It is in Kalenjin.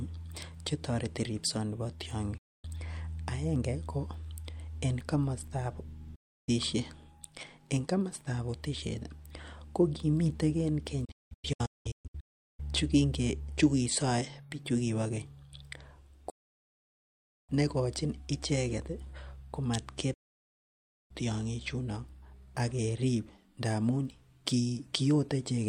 chetoreti ripsoni bo tiong'ik aenge ko en komostab otisiet en komostab otisiet ko kimiten en keny tiong'ik ih chukinge chukisoe biik chukibo keny ko nekochin icheket ih komatkobakewonat tiong'ik chuno ak kerip ngamun kiote icheket